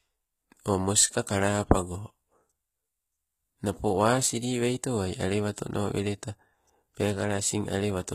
o moska kalapago, napo wasii weitowai alewatono weleta, pekale asin alewata